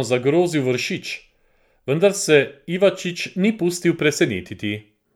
zagrozil Vršič, vendar se Ivačič ni pustil presenetiti.